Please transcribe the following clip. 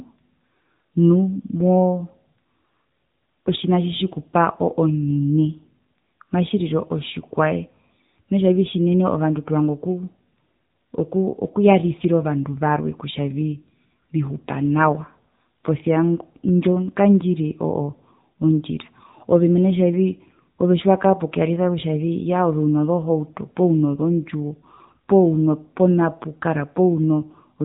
nu moo otjina tjitjikupa onyune matjirire otjikwae mena tjanai tjinene ovandu tuvanga oku okuyarisira ovandu varwe kutjaviimbihupa nawa posia indjo kandjiri oo oo ondjira mena kutja nai ove tjiwakaa pokuyarisa kutja vii yaa ove uno zohauto poo uno zondjiwo poo uno pona puukara poo uno